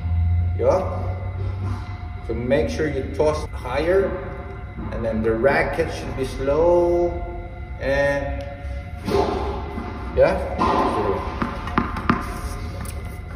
Yeah. So make sure you toss higher, and then the racket should be slow and yeah.